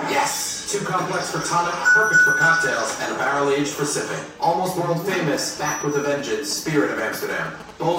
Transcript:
yes. Too complex for tonic, perfect for cocktails, and a barrel aged for sipping. Almost world famous, back with a vengeance, Spirit of Amsterdam. Bols